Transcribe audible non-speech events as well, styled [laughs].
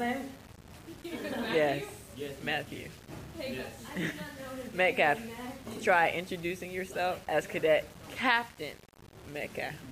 name? [laughs] yes. Yes. Matthew. Yes. Metcalf, try introducing yourself as Cadet Captain Metcalf.